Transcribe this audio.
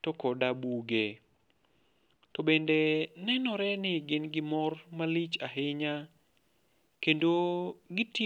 to koda buge. To bende nenore ni gin gi mor malich ahinya, kendo gitiyo